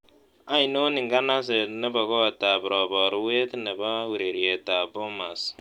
Ainon inganaseet ne po kotap roboruet ne po urerietap bomas